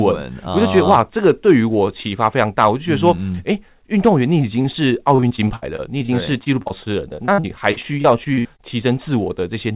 文，我就觉得哇，这个对于我启发非常大。我就觉得说，哎，运动员，你已经是奥运金牌了，你已经是纪录保持人了，那你还需要去提升自我的这些